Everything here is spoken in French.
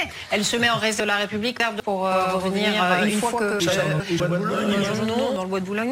est. Elle se met en réserve de la République pour euh, revenir euh, une fois que. Où ça, dans le bois de Boulogne Non, dans le bois de Boulogne,